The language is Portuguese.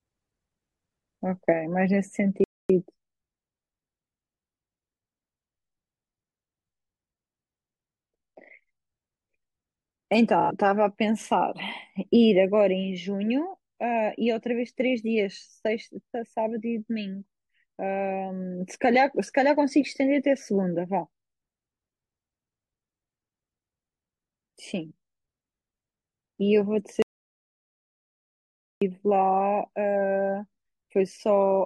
ok, mais nesse sentido. Então, estava a pensar ir agora em junho, ah, e outra vez três dias, sexta, sábado e domingo. Ahm, se calhar, se calhar consigo estender até segunda, vá. Sim. E eu vou-te ser estive lá, ah, foi só